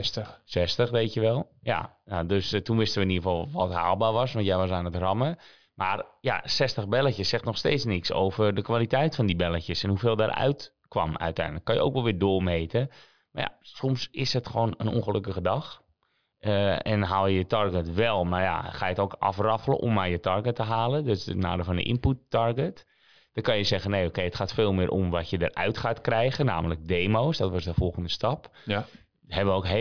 60. 60, weet je wel. Ja, nou, dus eh, toen wisten we in ieder geval wat haalbaar was, want jij was aan het rammen. Maar ja, 60 belletjes zegt nog steeds niks over de kwaliteit van die belletjes en hoeveel daaruit kwam uiteindelijk. Kan je ook wel weer doormeten. Maar ja, soms is het gewoon een ongelukkige dag. Eh, en haal je target wel, maar ja, ga je het ook afraffelen om maar je target te halen. Dus het nadeel van de input target. Dan kan je zeggen, nee, oké, het gaat veel meer om wat je eruit gaat krijgen, namelijk demo's. Dat was de volgende stap. Ja. Hebben we ook